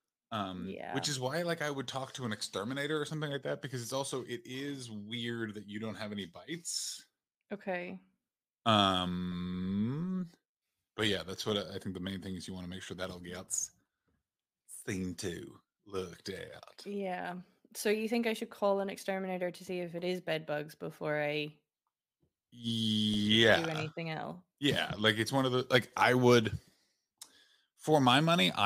um yeah. which is why like i would talk to an exterminator or something like that because it's also it is weird that you don't have any bites okay um but yeah that's what i, I think the main thing is you want to make sure that all gets seen to looked at yeah so you think i should call an exterminator to see if it is bed bugs before i yeah do anything else yeah like it's one of the like i would for my money, I